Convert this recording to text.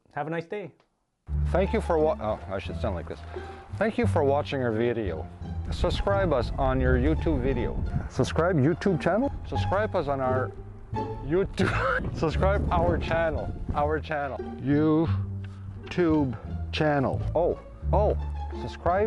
Have a nice day. Thank you for what. Oh, I should sound like this. Thank you for watching our video. Subscribe us on your YouTube video. Subscribe YouTube channel? Subscribe us on our YouTube. subscribe our channel. Our channel. YouTube channel. Oh, oh, subscribe,